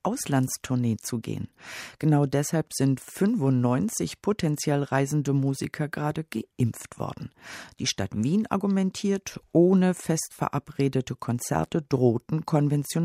Auslandstournee zu gehen. Genau deshalb sind 95 potenziell reisende Musiker gerade geimpft worden. Die Stadt Wien argumentiert, ohne fest verabredete Konzerte drohten